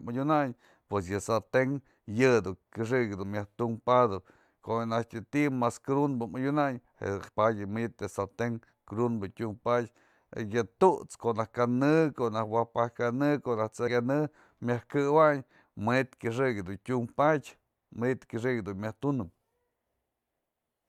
madyunanë pues yë sarten yë du kyaxëk dun myaj tunk padëp ko'o nayjt je ti mas krundë adyunanë padyë yë sarten krunbë tyun padyë y yë tu'uts ko'o ka'anë, ko'o najk waj pa'ak ka'anë, ko'o najk t'se'ey ka'anë myaj këwäny manit këxëk dun tyun padyë, manyt kyëxëk dun myaj tunëp.